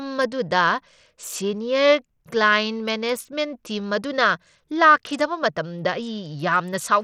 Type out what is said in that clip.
ꯑꯗꯨꯗ senior client management team ꯑꯗꯨꯅ ꯂꯥꯛꯈꯤꯗꯕ ꯃꯇꯝꯗ ꯑꯩ ꯌꯥꯝꯅ